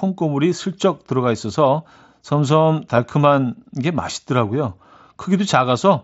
콩고물이 슬쩍 들어가 있어서 섬섬 달콤한 게 맛있더라고요. 크기도 작아서